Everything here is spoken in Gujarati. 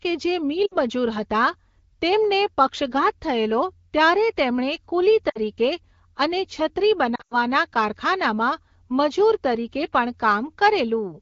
કે જે મિલમજૂર હતા તેમને પક્ષઘાત થયેલો ત્યારે તેમણે કૂલી તરીકે અને છત્રી બનાવવાના કારખાનામાં મજૂર તરીકે પણ કામ કરેલું.